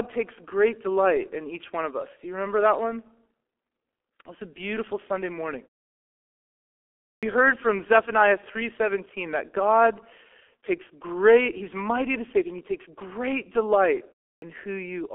takes great delight in each one of us. Do you remember that one? It was a beautiful Sunday morning. We heard from Zephaniah 3:17 that God takes great he's mighty to save and he takes great delight in who you